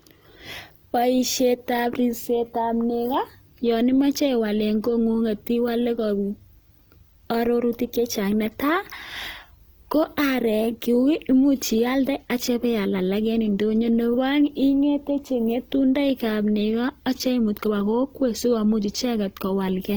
Boishietab ribsetab negoo yon imoche iwal en kongung, iwole kou arorutik chechang. Netai ko aarek imuche ialdee ak ibeal aalak en ndonyo nebo oeng ingete chengetu chebo negoo imut kobaa kokwet sikomuch icheget kowalgee